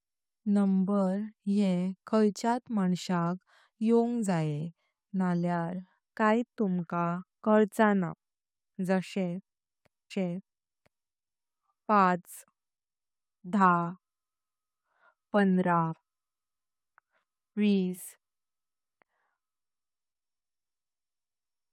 नंबर ये खायच्यात मान्श्यांग योंग जायें नल्यार कायत तुमका कळचा ण्हा। जशे पाच, दहा, पंधरा, विस,